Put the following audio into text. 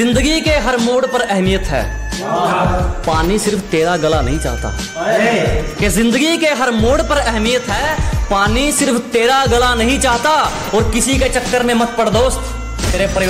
जिंदगी के हर मोड़ पर अहमियत है पानी सिर्फ तेरा गला नहीं चाहता कि जिंदगी के हर मोड़ पर अहमियत है पानी सिर्फ तेरा गला नहीं चाहता और किसी के चक्कर में मत पड़ दोस्त तेरे